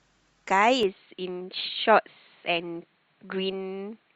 guy is in shorts and green